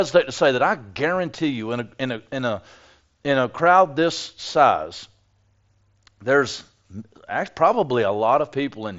hesitate to say that I guarantee you in a, in a, in a, in a crowd this size, there's probably a lot of people in